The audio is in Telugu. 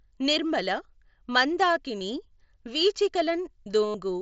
నిర్మల మందాకినీ వీచికలఁ దూఁగు